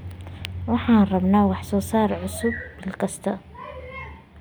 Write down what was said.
Waxaan rabnaa wax soo saar cusub bil kasta.